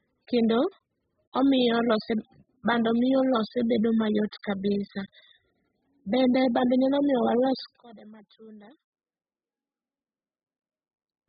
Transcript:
kendo omiyo lose bando miyo lose bedo mayot kabisa bende bando nyalo miyo walos kod matunda.